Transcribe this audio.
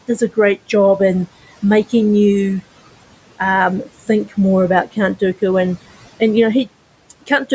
does a great job in making you um, think more about Count Dooku and and you know he Count